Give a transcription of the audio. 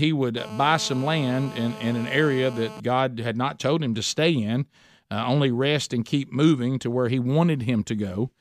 he would buy some land in, in an area that God had not told him to stay in, uh, only rest and keep moving to where he wanted him to go.